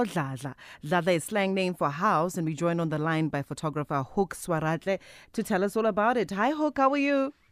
4Dladla. Dladla is slang name for house, and we join on the line by photographer Hoek Swaratlhe to tell us all about it. Hi, Hoek, how are you?